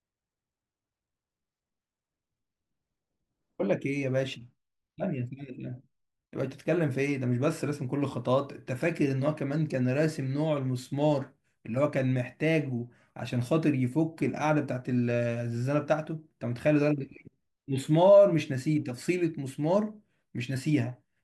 بقول لك ايه يا باشا ثانيه ثانيه ثانية. يبقى انت بتتكلم في ايه ده مش بس رسم كل الخطوات انت فاكر ان هو كمان كان راسم نوع المسمار اللي هو كان محتاجه عشان خاطر يفك القاعده بتاعت ال- الزنزانه بتاعته انت متخيل درجه ايه؟ مسمار مش ناسيه تفصيله مسمار مش ناسيها